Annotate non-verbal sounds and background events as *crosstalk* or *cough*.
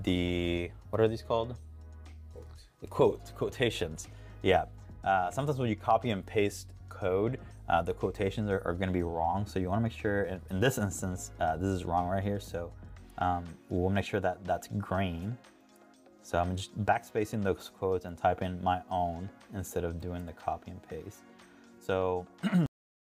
the, what are these called? Quotes. The quotes, quotations. Yeah. Uh, sometimes when you copy and paste code, uh, the quotations are, are going to be wrong. So you want to make sure, in, in this instance, uh, this is wrong right here. So um, we'll make sure that that's green. So I'm just backspacing those quotes and typing my own instead of doing the copy and paste. So *clears throat*